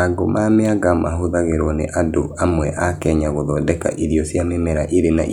Mathangũ ma mĩanga mahũthagĩrũo nĩ andũ amwe a Kenya gũthondeka irio cia mĩmera irĩ na